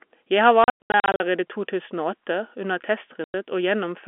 Jeg har vært med allerede to tusen og åtte, under testrittet, og gjennomført.